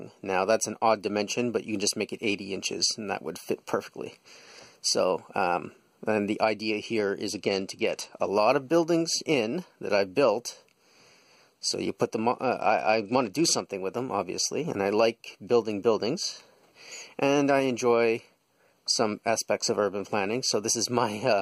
Now that's an odd dimension, but you can just make it 80 inches, and that would fit perfectly. So um, and the idea here is again to get a lot of buildings in that I've built so you put them. Uh, I, I want to do something with them, obviously, and I like building buildings, and I enjoy some aspects of urban planning. So this is my uh,